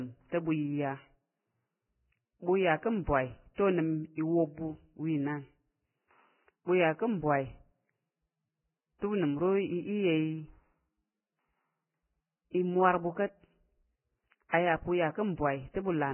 te ɓu yiya. Ɓu ya ka̱ mbwai te onəm i wop ɓu wa inan. Ɓu ya ka̱ mbwai ta̱ unəm uro i iya imwar ɓu ka̱t. A yà pa̱ uya ka̱ mbwai te ɓu là